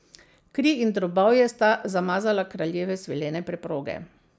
Kri in drobovje sta zamazala kraljeve svilene preproge.